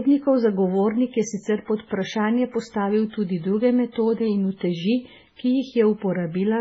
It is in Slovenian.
Srednikov zagovornik je sicer pod vprašanje postavil tudi druge metode in uteži, ki jih je uporabila